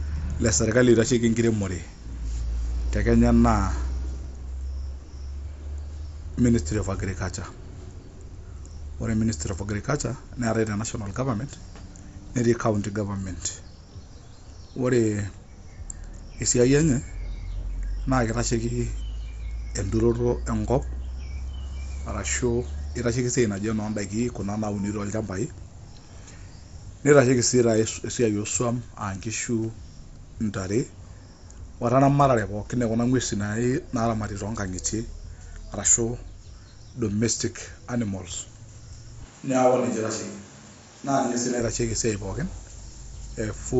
lesirkali oitasheki enkiremore te Kenya naa Ministry of Agriculture. Ore Ministry of Agriculture, neetae te National Government, netii county government. Ore esiai enye, naa kitasheki enturoto enkop, arashu itasheki esiai naji enoodaiki kuna nauni tolchambai, nitasheki si take esiai osuam ah nkishu, intare, weramatare pookin okuna ng'uesi naramati tonkang'itie arashu domestic animals, neeku ninche itasheki. Na ninye si naitasheki esiai pookin e food